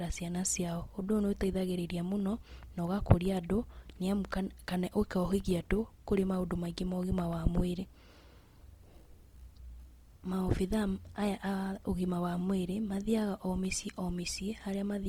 ciana ciao, ũndũ ũyũ nĩũteithagĩrĩria mũno na ũgakũria andũ nĩamu, kana ũkohĩgia andũ kũrĩ maũndũ maingĩ ma ũgima wa mwĩrĩ, maobithaa aya ma ũgima wa mwĩrĩ mathiaga o mĩciĩ o mĩciĩ harĩa mathiaga